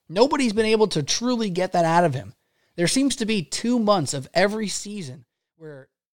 Nobody's been able to truly get that out of him. There seems to be two months of every season where